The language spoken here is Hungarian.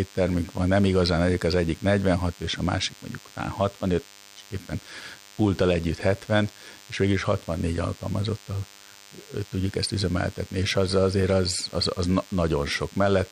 éttermünk van, nem igazán egyik az egyik 46, és a másik mondjuk talán 65, és éppen pulttal együtt 70, és végül is 64 alkalmazottal tudjuk ezt üzemeltetni, és az azért az, az, az nagyon sok. Mellette